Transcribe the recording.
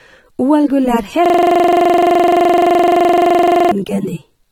OL-gullet er helt Ngeny.